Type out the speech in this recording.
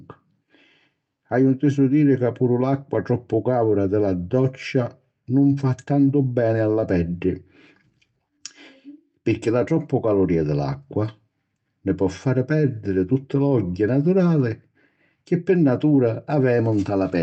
haju ntisu diri ca puru l'acqua troppu càura di la doccia nun fa tantu beni a la peddi, picchì la troppu caluria di l'acqua ni po fari pèrdiri tutti l'ogghi naturali chi pi natura avemu nta la